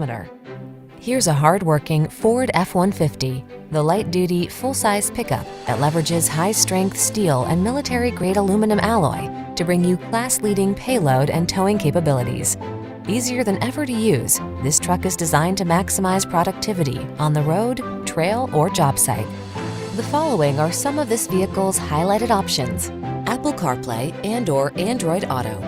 odometer. Here's a hard-working Ford F-150, the light-duty, full-size pickup that leverages high-strength steel and military-grade aluminum alloy to bring you class-leading payload and towing capabilities. Easier than ever to use, this truck is designed to maximize productivity on the road, trail, or job site. The following are some of this vehicle's highlighted options. Apple CarPlay and or Android Auto,